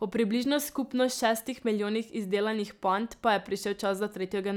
Po približno skupno šestih milijonih izdelanih pand pa je prišel čas za tretjo